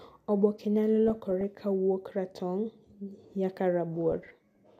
oboke nyalo lokore kawuok ratong' yaka rabuor